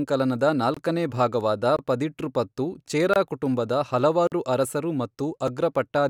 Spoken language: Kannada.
ಸಂಕಲನದ ನಾಲ್ಕನೇ ಭಾಗವಾದ ಪದಿಟ್ರುಪತ್ತು, ಚೇರಾ ಕುಟುಂಬದ ಹಲವಾರು ಅರಸರು ಮತ್ತು